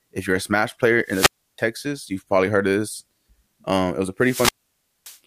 If you're a Smash player Texas, you've probably heard of this. Um, it was a pretty